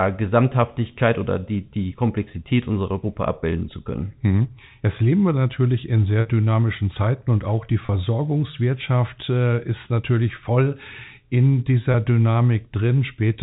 Gesamthaftigkeit oder die, die Komplexität unserer Gruppe abbilden zu können. Hm. Jetzt leben wir natürlich in sehr dynamischen Zeiten und auch die Versorgungswirtschaft äh, ist natürlich voll in dieser Dynamik drin,